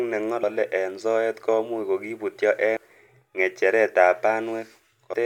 nengolole en soet komuch ko kibutyo en ngecheretab banwek kobaten